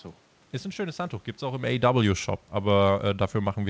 Handtuch. Ist ein schönes Handtuch, Gibt es auch im AEW-Shop, aber äh, dafür machen wir jetzt hier